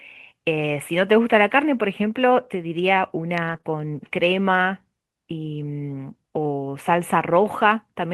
Eh, si no te gusta la carne, por ejemplo, te diría una con crema y, mm, o salsa roja. También